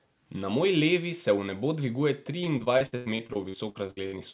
Na moji levi se v nebo dviguje triindvajset metrov visok razgledni